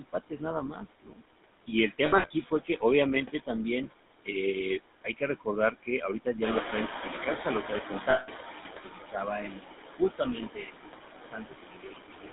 empates nada más, ¿no? Y el tema aquí fue que obviamente también eh, hay que recordar que ahorita ya lo traen, a Necaxa lo trae Fentanes, ¿no? quien estaba en justamente en, en, Santos y le dieron, le dieron